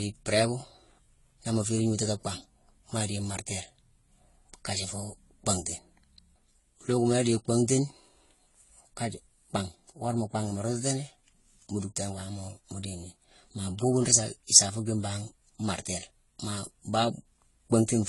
déye puréku, ni mu féérine gnoju ka bhangh: ma la déye mmartéle. Kayé fuu bhanghtine. Looku, mu la déye bhanghtine, kayé bhangh. Worama mu bhangh ni, mu runtatini, mu ducktane wama mu déye nini. Maa boobu nruu sa, isa fu dhi mbangh martéle. Maa baab-bhanghtine